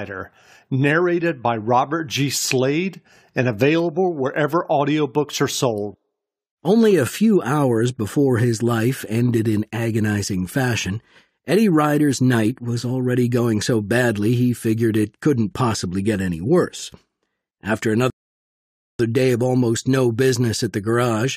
Rider, narrated by Robert G. Slade and available wherever audiobooks are sold. Only a few hours before his life ended in agonizing fashion, Eddie Ryder's night was already going so badly he figured it couldn't possibly get any worse after another day of almost no business at the garage,